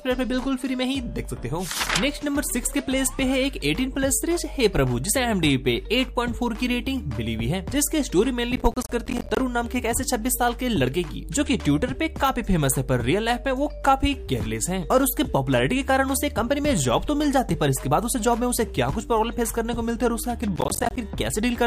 player पे बिल्कुल free में ही देख सकते हो नेक्स्ट नंबर सिक्स के प्लेस पे है एक एटीन प्लस सीरीज हे प्रभु जिसे एम पे फोर की रेटिंग मिली हुई है जिसकी स्टोरी मेनली फोकस करती है तरुण नाम के एक ऐसे छब्बीस साल के लड़के की जो की ट्विटर पे काफी फेमस है पर रियल लाइफ में वो काफी केयरलेस है और उसके पॉपुलरिटी के कारण उसे कंपनी में जॉब तो मिल जाती पर इसके बाद उसे जॉब में उसे क्या कुछ प्रॉब्लम फेस करने को मिलती है और उसका आखिर बॉस से आखिर कैसे डील